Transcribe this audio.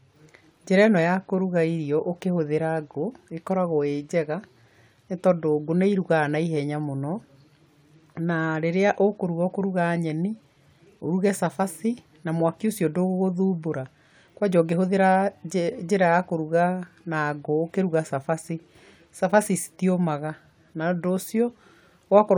Njĩra ĩno ya kũruga irio ũkĩhũthĩra ngũ ĩkoragwo ĩ njega nĩ tondũ ngũ nĩ irugaga naihenya mũno na rĩrĩa ũkũruga ũkũruga nyeni, ũruge cabaci na mwaki ũcio ndũgũgũthumbũra, kwanja ũngĩhũthĩra njĩra ya kũruga na ngũ ũkĩruga cabaci, cabaci citiũmaga, na ũndũ ũcio ũgakorwo